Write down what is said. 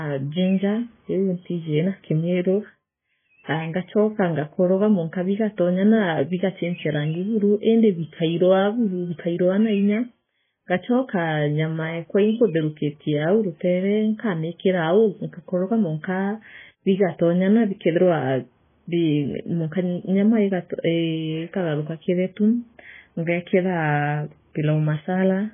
ginger iu ntiji na kimiru aah ngachooka ngakoroga mwanka bigatonyara bigachinjia rangi buru indi bikairua buru bikairua ninya ngachoka nyama ekwa inkutherukitie au rutere nkamiikira au ngokoroga mwanka biga unyara bikenthirwa bii mwanka nyama ii ikaguruka kithethu ngeekiraa pilau masala.